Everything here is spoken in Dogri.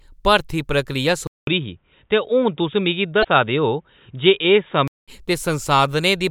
भर्ती प्रक्रिया सबूरी ही, ते हून तुस मिगी दस्सा दे ओ जे एह् समें ते संसाधनें दी